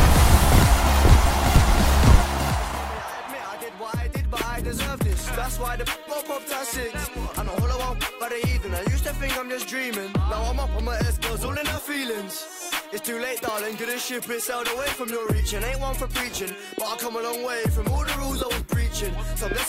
That's why the pop up that six. I know all I want by the evening. I used to think I'm just dreaming. Now I'm up on my S girls, all in the it's too late, darling, cause this ship is sailed away from your reach and ain't one for preaching. But I come a long way from all the rules I was preaching. Some lessons